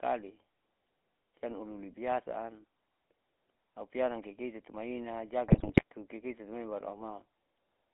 mangkali siam uliuli biasaan aupiara kirakira tutumaina jagan tutukiki tutuina baru auma